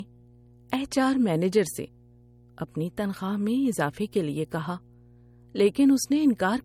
H R manager سے اپنی تنخواہ میں اضافے کے لیے کہا لیکن اس نے انکار